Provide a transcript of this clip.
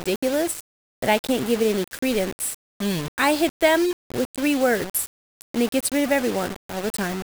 ridiculous that I can't give it any credence, mm. I hit them with three words, and it gets rid of everyone all the time.